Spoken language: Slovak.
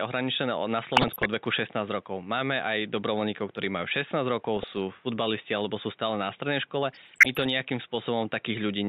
ohraničené na Slovensku od veku 16 rokov. Máme aj dobrovoľníkov, ktorí majú 16 rokov, sú futbalisti alebo sú stále na strednej škole. My to nejakým spôsobom takých ľudí